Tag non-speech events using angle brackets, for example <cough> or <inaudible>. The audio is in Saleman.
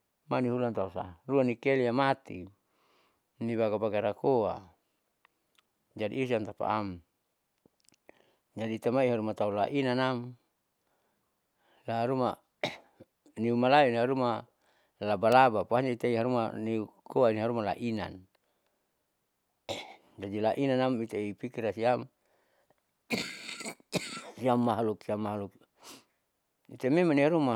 manihulan tausa ruanikelia mati nibaga bagarakoa <noise> jadi siam tapaam. <noise> jadi taumai iharuma tahu lainanam laharuma niumalain haruma laba laba ponya ite auharuma nikoa niharuma lainan. <noise> jadi lainanam ita ipikira siam <noise> siam mahluk siam mahluk ite memang niharuma